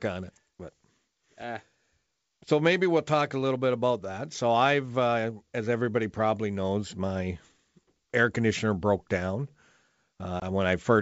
on it. But. Uh. So maybe we'll talk a little bit about that. So I've, uh, as everybody probably knows, my air conditioner broke down. Uh, when I first,